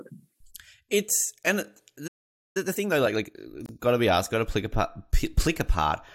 it's and the, the thing though, like like got to be asked, got to pick apart, pick apart,